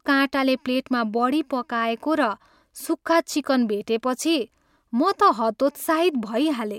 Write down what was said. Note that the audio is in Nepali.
काँटाले प्लेटमा बढी पकाएको र सुक्खा चिकन भेटेपछि, म त हतोत्साहित भइ हालेँ ।